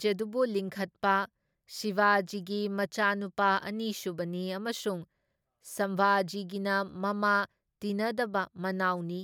ꯂꯤꯡꯈꯠꯄ ꯁꯤꯕꯥꯖꯤꯒꯤ ꯃꯆꯥꯅꯨꯄꯥ ꯑꯅꯤꯁꯨꯕꯅꯤ ꯑꯃꯁꯨꯡ ꯁꯝꯚꯖꯤꯒꯤꯅ ꯃꯃꯥ ꯇꯤꯟꯅꯗꯕ ꯃꯅꯥꯎꯅꯤ,